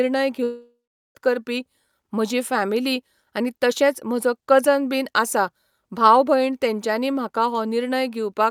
निर्णय घेवपाक करपी म्हजी फेमिली आनी तशेंच म्हजो कजन बीन आसा भाव भयण तेंच्यानी म्हाका हो निर्णय घेवपाक